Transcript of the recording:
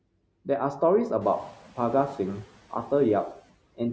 there are stories about Parga Singh Arthur Yap and